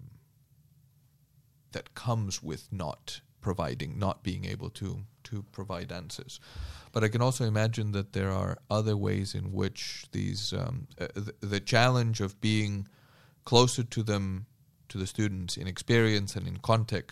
that comes with not providing, not being able to to provide answers. But I can also imagine that there are other ways in which these um, uh, th- the challenge of being closer to them, to the students in experience and in context,